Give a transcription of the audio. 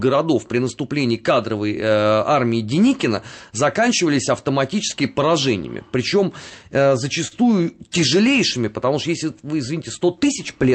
городов при наступлении кадровой э, армии Деникина заканчивались автоматически поражениями. Причем э, зачастую тяжелейшими, потому что если вы, извините, 100 тысяч пленных